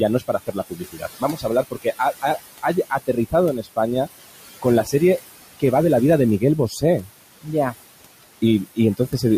ella, no es para hacer la publicidad, vamos a hablar porque ha, aterrizado en España con la serie que va de la vida de Miguel Bosé. Ya. Y, entonces he,